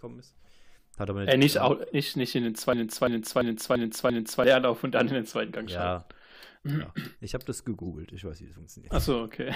ist. Hat aber nicht, äh, nicht, auch, nicht, nicht in den zweiten Leerlauf und dann in den zweiten Gang ja. schalten. Ja. Ich habe das gegoogelt. Ich weiß, wie das funktioniert. Achso, okay.